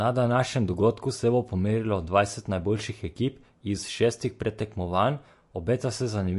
Na današnjem dogodku se bo pomerilo dvajset najboljših ekip iz šestih predtekmovanj, obeta se zanimiv